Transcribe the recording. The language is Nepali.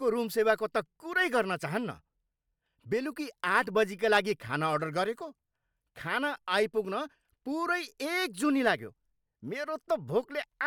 रुम सेवाको त कुरै गर्न चाहन्नँ। बेलुकी आठ बजीका लागि खाना अर्डर गरेको, खाना आइपुग्न पुरै एक जुनी लाग्यो। मेरो त भोकले